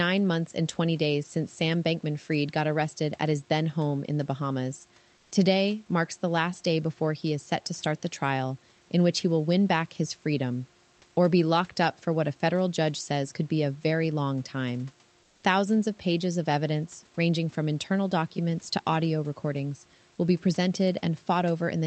nine months and 20 days since Sam Bankman Fried got arrested at his then home in the Bahamas. Today marks the last day before he is set to start the trial, in which he will win back his freedom or be locked up for what a federal judge says could be a very long time. Thousands of pages of evidence, ranging from internal documents to audio recordings, will be presented and fought over in the